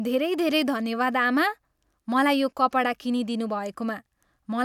धेरै धेरै धन्यवाद, आमा! मलाई यो कपडा किनिदिनु भएकोमा,